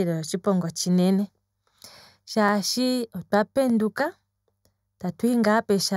lela otshiponga otshinene, shaashi otwa penduka tatu hi ngaa peesha